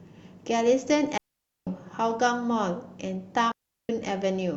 Galistan Hougang Mall and Tham Soong Avenue